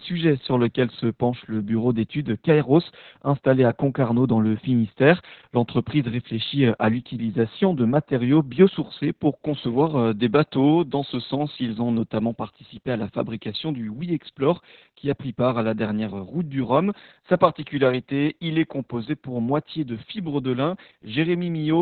sujets sur lesquels se penche le bureau d'études Kairos, installé à Concarneau dans le Finistère. L'entreprise réfléchit euh, à l'utilisation de matériaux biosourcés pour concevoir euh, des bateaux. Dans ce sens, ils ont notamment participé à la fabrication du Wii Explore qui a pris part à la dernière route du Rhum. Sa particularité, il est composé pour moitié de fibres de lin. Jérémy Millot